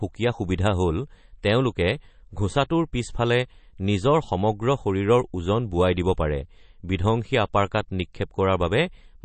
সুকীয়া সুবিধা হ’ল তেওঁলোকে ঘোচাটোৰ পিছফালে নিজৰ সমগ্ৰ শৰীৰৰ ওজন বোৱাই দিব পাৰে; বিধ্বংসী আপাৰকাট নিক্ষেপ কৰাৰ বাবে